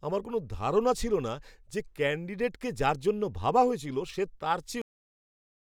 আমার কোনো ধারণা ছিল না যে, ক্যান্ডিডেটকে যার জন্য ভাবা হয়েছিল সে তার চেয়ে